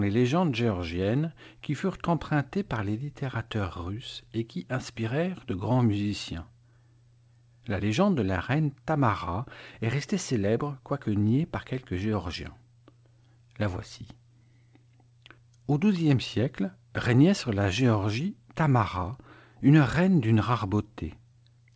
les légendes géorgiennes qui furent empruntées par les littérateurs russes et qui inspirèrent de grands musiciens. La légende de la reine Tamara est restée célèbre, quoique niée par quelques Géorgiens. La voici. Au XIIe siècle, régnait sur la Géorgie Tamara, une reine d'une rare beauté.